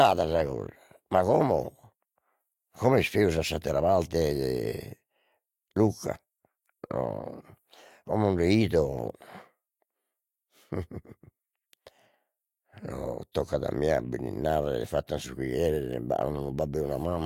sa cosa, ma como, como est peus a s'attera parte de, Luca no como nde 'ido no toccat a mie a bi lis narrer, fattan su chi cheren ba- babbu e sa mama,